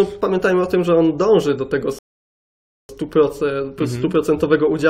no, pamiętajmy o tym, że on dąży do tego 100%, 100% mhm. udziału,